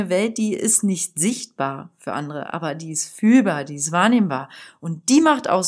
Welt, die ist nicht sichtbar für andere, aber die ist fühlbar, die ist wahrnehmbar. Und die macht aus,